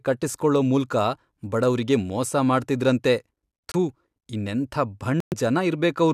ಕಟ್ಟಿಸ್ಕೊಳೋ ಮೂಲ್ಕ ಬಡವ್ರಿಗೆ ಮೋಸ ಮಾಡ್ತಿದ್ರಂತೆ! ಥು, ಇನ್ನೆಂಥ ಭಂಡ್ ಜನ ಇರ್ಬೇಕವ್ರು!